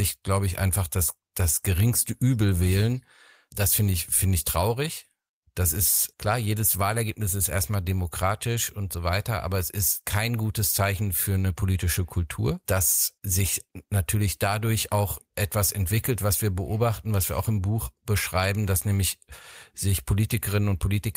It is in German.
Sicht, glaube ich, einfach das, das geringste Übel wählen. Das finde ich, finde ich traurig. Das ist klar, jedes Wahlergebnis ist erstmal demokratisch und so weiter, aber es ist kein gutes Zeichen für eine politische Kultur, dass sich natürlich dadurch auch etwas entwickelt, was wir beobachten, was wir auch im Buch beschreiben, dass nämlich sich Politikerinnen und Politiker